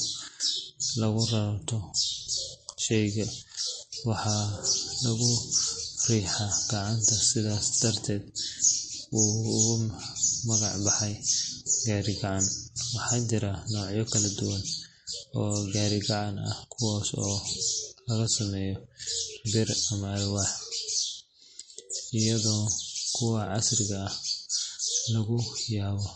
lagu rarto shayga, waxaana lagu riixaa gacanta sidaas darteedna uu ugu magac baxay gaari gacan. Waxaa jira noocyo kala duwan oo gaari gacan ah kuwaas oo laga sameeyo bir ama alwaax, iyadoo kuwa casriga ah laga yaabo